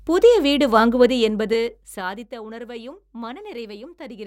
புதிய வீடு வாங்குவது என்பது சாதித்த உணர்வையும், மனநிறைவையும் தருகிறது.